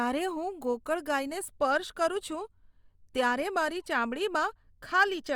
જ્યારે હું ગોકળગાયને સ્પર્શ કરું છું ત્યારે મારી ચામડીમાં ખાલી